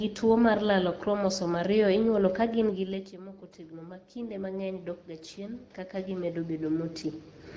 tuowo mar lalo kromosom ariyo inyuolo ka gin gi leche mokotegno ma kinde mang'eny dokga chien kaka gimedo bedo moti.